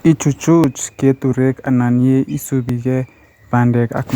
ichuchuk keturek anan ye isubige bandek ak